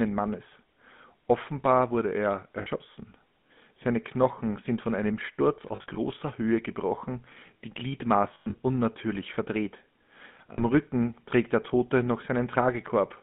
Mannes. Offenbar wurde er erschossen. Seine Knochen sind von einem Sturz aus großer Höhe gebrochen, die Gliedmaßen unnatürlich verdreht. Am Rücken trägt der Tote noch seinen Tragekorb,